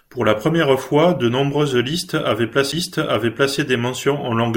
Pour la première fois, de nombreuses listes avaient placé des mentions en langue